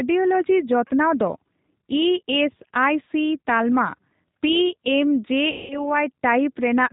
cardiology ᱡᱚᱛᱚᱱᱟᱣ ᱫᱚ E S I C ᱛᱟᱞᱢᱟ ᱯᱤᱮᱢᱡᱮᱮᱣᱟᱭ ᱴᱟᱭᱤᱯ ᱨᱮᱱᱟᱜ